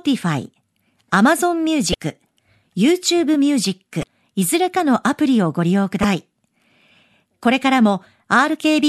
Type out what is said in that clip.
Spotify、Amazon Music、YouTube Music、いずれかのアプリをご利用ください。これからも RKB